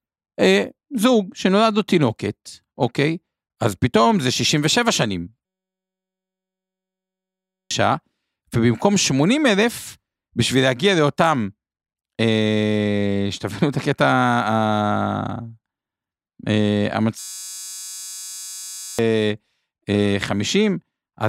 אה, זוג שנולד לו תינוקת, אוקיי? אז פתאום זה 67 שנים, הפרישה, ובמקום 80 אלף, בשביל להגיע לאותם, אה, שתבינו את הקטע אה, אה, המצחיק, אה, אה, 50, אז